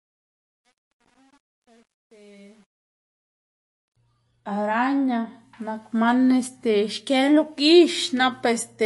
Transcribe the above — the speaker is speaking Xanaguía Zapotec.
be lë man nak este araña nak man este xkë lo gix nap este